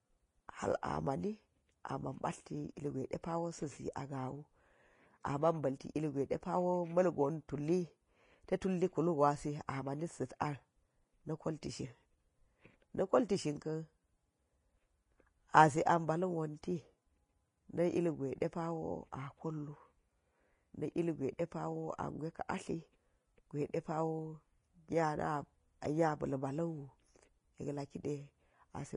ha̱l a ma̱ni ama̱n ba̱tlirti ilgwai ɗepa̱wo sa̱ zi aga̱wu ama̱n ba̱lti ilgwa̱i depa̱wo ma̱lgon tuli ta̱ tulli kuli gwa̱si ama̱nut za̱t an, na̱ kolti shin, na koltishin ka̱n azi an ba̱la̱n wonti na ilgwai ɗepa̱ wo a kollu, na̱ ilgwai depa̱wo a gwai ka atti, gusai ɗeppa̱wo nyana nya ba̱lba̱la̱n klu yekla̱kiɗe asego